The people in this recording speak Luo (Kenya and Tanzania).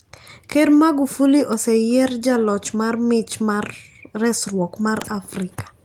Ker Magufuli oseyier jaloch mar mich mar resruok mar Afrika.